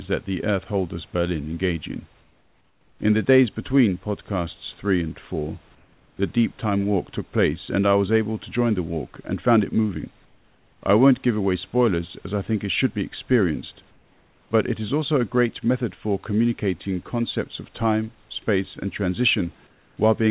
that the Earth Holders Berlin engage in. In the days between podcasts three and four, the deep time walk took place, and I was able to join the walk and found it moving. I won't give away spoilers as I think it should be experienced, but it is also a great method for communicating concepts of time, space, and transition while being